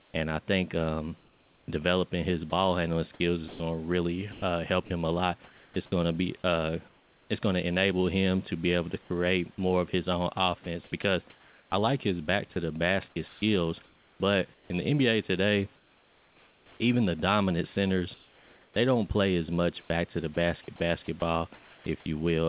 And I think um, developing his ball handling skills is going to really uh, help him a lot. It's going to be uh, it's going to enable him to be able to create more of his own offense because I like his back to the basket skills. But in the NBA today, even the dominant centers they don't play as much back to the basket basketball, if you will.